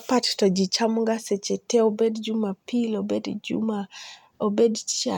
Chapat to ji chamoga sechete, obed jumapili, tich